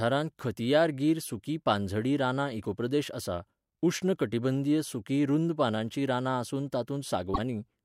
वाठारांत खथियार गिर सुकीं पानझडी रानां इकोप्रदेश आसा, उश्ण कटिबंधीय सुकीं रूंद पानांचीं रानां आसून तातूंत सागवानी,